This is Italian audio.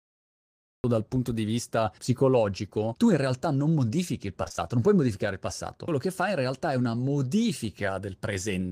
dal punto di vista psicologico, tu in realtà non modifichi il passato, non puoi modificare il passato. Quello che fai in realtà è una modifica del presente